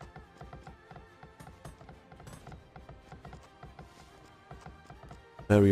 Are